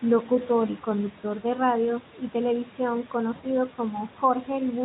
Locutor y conductor de radio y televisión conocido como 'Jorge "El